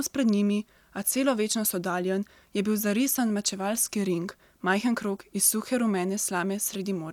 pred njimi, a celo večnost oddaljen, je bil zarisan mečevalski ring, majhen krog iz suhe rumene slame sredi